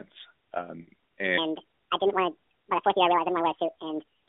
um, and I didn't want to. By the fourth year, I realized I didn't want to wear a suit and